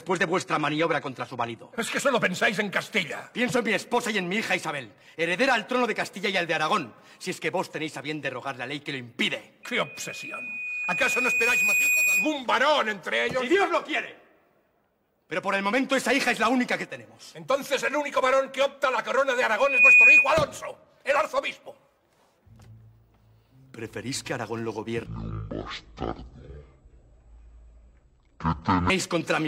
después de vuestra maniobra contra su válido. Es que solo pensáis en Castilla. Pienso en mi esposa y en mi hija Isabel, heredera al trono de Castilla y al de Aragón, si es que vos tenéis a bien derrogar la ley que lo impide. ¡Qué obsesión! ¿Acaso no esperáis más hijos? ¿Algún varón entre ellos? ¡Si Dios lo quiere! Pero por el momento esa hija es la única que tenemos. Entonces el único varón que opta a la corona de Aragón es vuestro hijo Alonso, el arzobispo. ¿Preferís que Aragón lo gobierne un bastardo? ¿Qué tenéis contra mi